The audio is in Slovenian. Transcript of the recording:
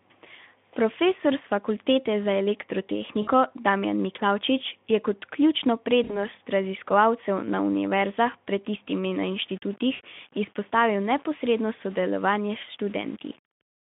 Profesor s fakultete za elektrotehniko, Damjan Miklavčič, je kot ključno prednost raziskovalcev na univerzah pred tistimi na inštitutih izpostavil neposredno sodelovanje s študenti.